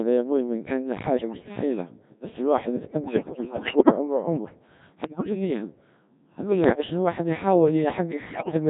يا بوي وان كان ده حاجة مستحيلة، الواحد يتمنى يكون له فوج عمره عمر، هتجولي ليه؟، هجولك عشان الواحد يحاول يحجج حاجة من